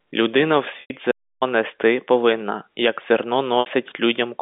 Людина в світ зерно нести повинна, як зерно носить людям